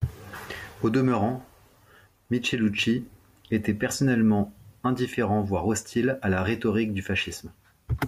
Au demeurant, Michelucci était personnellement indifférent voire hostile à la rhétorique du fascisme.